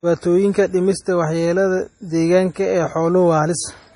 Dhibaatooyinka dhimista waxyeelada deegaanka ee xooluhu waa halis.